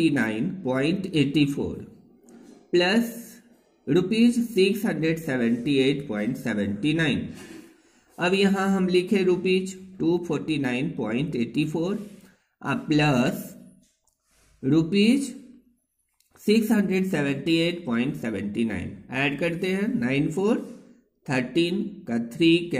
nine point eighty four plus rupees six hundred seventy eight point seventy nine अब यहाँ हम लिखे rupees two forty nine point eighty four plus rupees 678.79 add करते हैं nine four thirteen का three